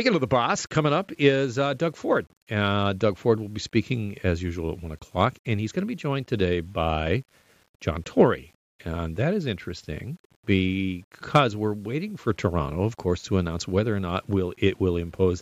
speaking of the boss, coming up is uh, Doug Ford. Uh, Doug Ford will be speaking as usual at one o'clock, and he's going to be joined today by John Tory, and that is interesting because we're waiting for Toronto, of course, to announce whether or not will it will impose